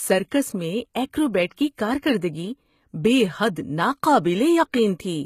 Circus میں acrobat کی کارکردگی بے حد ناقابل یقین تھی!